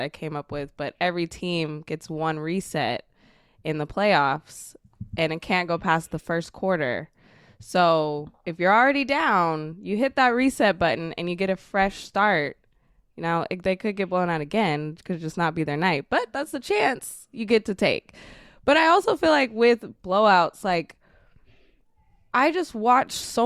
I came up with, but every team gets one reset in the playoffs and it can't go past the first quarter. So if you're already down, you hit that reset button and you get a fresh start. You know, they could get blown out again, could just not be their night, but that's the chance you get to take. But I also feel like with blowouts, like I just watch so